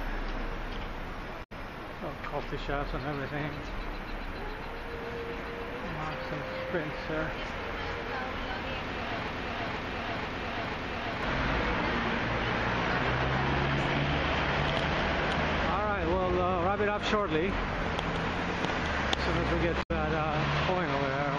Oh, coffee shops and everything. Marks and Spencer. Alright, well uh, wrap it up shortly. As soon as we get that uh, point over there